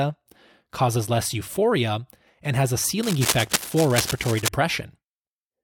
causes less euphoria, and has a ceiling effect for respiratory depression.